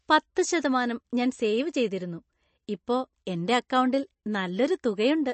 പത്ത് ശതമാനം ഞാൻ സേവ് ചെയ്തിരുന്നു , ഇപ്പോ എന്‍റെ അക്കൗണ്ടിൽ നല്ലൊരു തുക ഉണ്ട്.